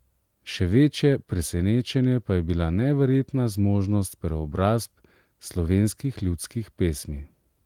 Še večje presenečenje pa je bila neverjetna zmožnost preobrazb slovenskih ljudskih pesmi.